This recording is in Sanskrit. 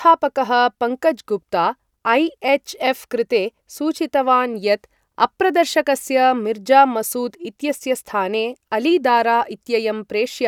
व्यवथापकः पङ्कज् गुप्ता ऐ.एच्.एफ्. कृते सूचितवान् यत्, अप्रदर्शकस्य मिर्ज़ा मसूद् इत्यस्य स्थाने अलि दारा इत्ययं प्रेष्यः